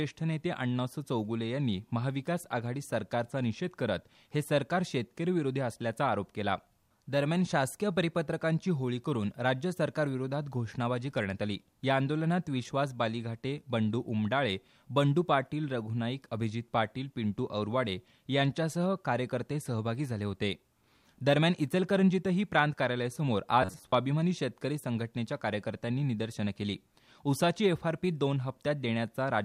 ज्येष्ठ नेते अण्णासो चौगुले यांनी महाविकास आघाडी सरकारचा निषेध करत हे सरकार शेतकरी विरोधी असल्याचा आरोप केला दरम्यान शासकीय परिपत्रकांची होळी करून राज्य सरकारविरोधात घोषणाबाजी करण्यात आली या आंदोलनात विश्वास बालीघाटे बंडू उमडाळे बंडू पाटील रघुनाईक अभिजित पाटील पिंटू औरवाडे यांच्यासह कार्यकर्ते सहभागी झाले होते दरम्यान इचलकरंजीतही प्रांत कार्यालयासमोर आज स्वाभिमानी शेतकरी संघटनेच्या कार्यकर्त्यांनी निदर्शनं केली उसाची एफआरपी दोन हप्त्यात देण्याचा राज्य